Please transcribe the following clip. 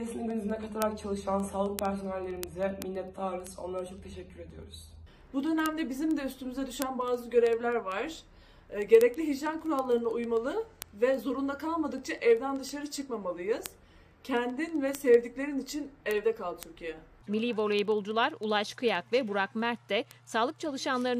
gecesini gündüzüne katarak çalışan sağlık personellerimize minnettarız. Onlara çok teşekkür ediyoruz. Bu dönemde bizim de üstümüze düşen bazı görevler var. Ee, gerekli hijyen kurallarına uymalı ve zorunda kalmadıkça evden dışarı çıkmamalıyız. Kendin ve sevdiklerin için evde kal Türkiye. Milli voleybolcular Ulaş Kıyak ve Burak Mert de sağlık çalışanlarının